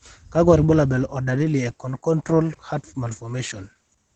kakwa irbulabol o dalili e conotruncal heart malformations?